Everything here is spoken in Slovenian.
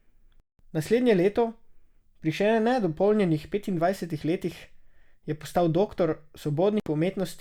Naslednje leto, pri še ne dopolnjenih petindvajsetih letih, je postal doktor svobodnih umetnosti